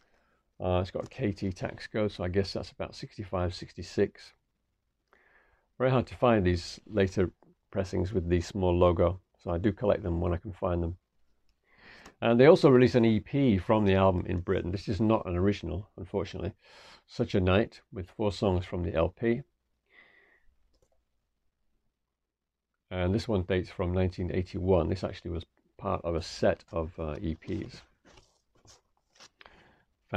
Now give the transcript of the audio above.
uh, it's got a KT tax code, so I guess that's about 65, 66. Very hard to find these later pressings with the small logo. So I do collect them when I can find them. And they also released an EP from the album in Britain. This is not an original, unfortunately. Such a Night with four songs from the LP. And this one dates from 1981. This actually was part of a set of uh, EPs.